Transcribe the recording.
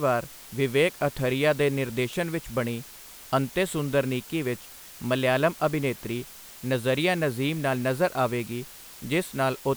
ਵਾਰ ਵਿਵੇਕ ਅਥਰਿਆ ਦੇ ਨਿਰਦੇਸ਼ਨ ਵਿੱਚ ਬਣੀ 'ਅੰਤੇ ਸੁੰਦਰਨੀਕੀ' ਵਿੱਚ ਮਲਿਆਲਮ ਅਭਿਨੇਤਰੀ ਨਜ਼ਰੀਆ ਨਜ਼ੀਮ ਨਾਲ ਨਜ਼ਰ ਆਵੇਗੀ, ਜਿਸ ਨਾਲ ਉਹ